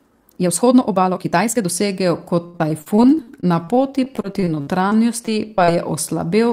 je vzhodno obalo Kitajske dosegel kot tajfun, na poti proti notranjosti pa je oslabel